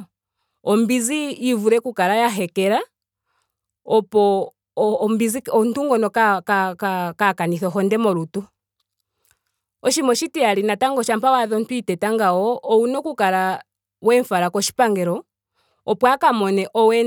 ombinzi yi kale ya hekela opo ombinzi kaayi omuntu ngono kaa- ka- ka kanithe ohonde molutu. oshinima oshitiyali natango shampa waadha omuntu iteta ngawo. owuna oku kala wemu fala koshipangelo opo a ka mone owenda